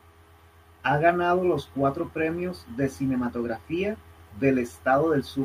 Ha ganado los cuatro premios de cinematografía, del estado del sur